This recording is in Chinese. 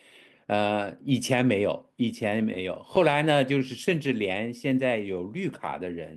呃，以前没有，以前没有，后来呢，就是甚至连现在有绿卡的人，